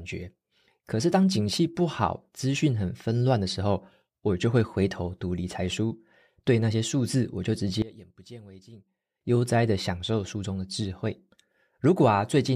觉。可是，当景气不好、资讯很纷乱的时候，我就会回头读理财书。对那些数字，我就直接眼不见为净，悠哉的享受书中的智慧。如果啊，最近